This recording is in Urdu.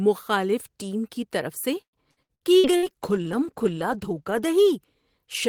مخالف ٹیم کی طرف سے کی گئی کھلم کھلا دھوکہ دہی